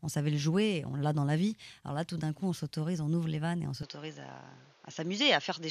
on savait le jouer, on l'a dans la vie. Alors là, tout d'un coup, on s'autorise, on ouvre les vannes et on s'autorise à, s'amuser, à faire des